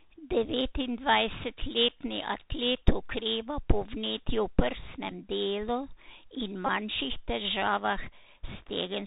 Devetindvajsetletni atlet okreva po vnetju v prsnem delu in manjših težavah s stegensko